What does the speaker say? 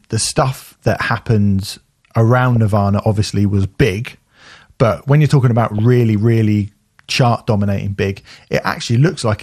the stuff that happened around Nirvana obviously was big, but when you're talking about really, really chart dominating big, it actually looks like